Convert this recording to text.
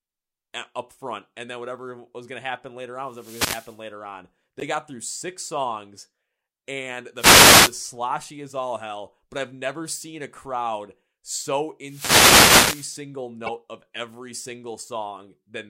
uh, up front, and then whatever was gonna happen later on was ever gonna happen later on. They got through six songs and the pit was sloshy as all hell, but I've never seen a crowd so into every single note of every single song than